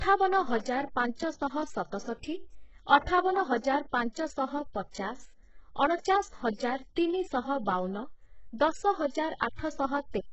ଅଠାବନ ହଜାର ପାଞ୍ଚଶହ ସତଷଠି, ଅଠାବନ ହଜାର ପାଞ୍ଚଶହ ପଚାଶ, ଅଣଚାଶ ହଜାର ତିନିଶହ ବାଉନ, ଦଶହଜାର ଆଠଶହ